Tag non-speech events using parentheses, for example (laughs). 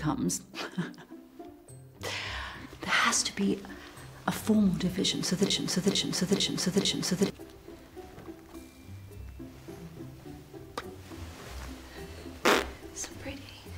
comes. (laughs) there has to be a formal division so that So pretty.